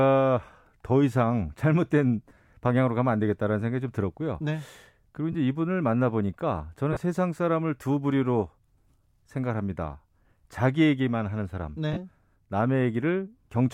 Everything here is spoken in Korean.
더 이상 잘못된 방향으로 가면 안 되겠다라는 생각이 좀 들었고요. 네. 그리고 이제 이분을 만나보니까 저는 세상 사람을 두 부류로 생각합니다. 자기 얘기만 하는 사람. 네. 남의 얘기를 경청할